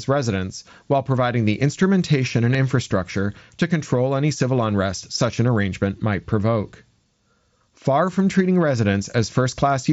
its residents while providing the instrumentation and infrastructure to control any civil unrest such an arrangement might provoke. Far from treating residents as first class